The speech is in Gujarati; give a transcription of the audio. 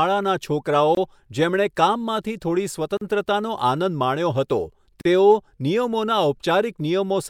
શાળાના છોકરાઓ, જેમણે કામમાંથી થોડી સ્વતંત્રતાનો આનંદ માણ્યો હતો, તેઓ નિયમોના ઔપચારિક નિયમો